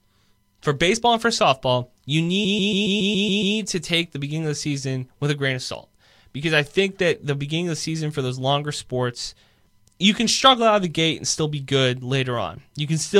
for baseball and for softball, you need to take the beginning of the season with a grain of salt because I think that the beginning of the season for those longer sports, you can struggle out of the gate and still be good later on. You can still